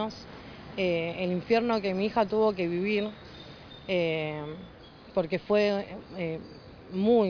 eh, el infierno que mi hija tuvo que vivir, eh, porque fue eh, muy,